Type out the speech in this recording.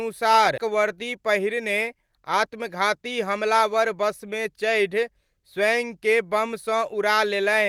अनुसार वर्दी पहिरने आत्मघाती हमलावर बसमे चढ़ि स्वयंकें बमसँ उड़ा लेलनि